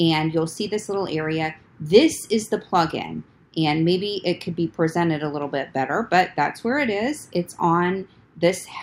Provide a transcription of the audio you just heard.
And you'll see this little area. This is the plugin and maybe it could be presented a little bit better, but that's where it is. It's on this